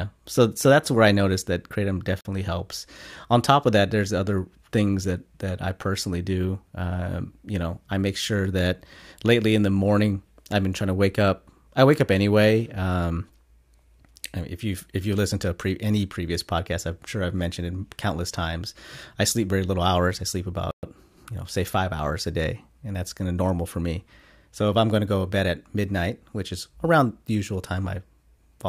So so that's where I noticed that kratom definitely helps. On top of that, there's other things that that I personally do. Um, you know, I make sure that lately in the morning I've been trying to wake up. I wake up anyway. Um, if you if you listen to pre- any previous podcast, I'm sure I've mentioned it countless times. I sleep very little hours. I sleep about you know say five hours a day, and that's kind of normal for me. So if I'm going to go to bed at midnight, which is around the usual time I fall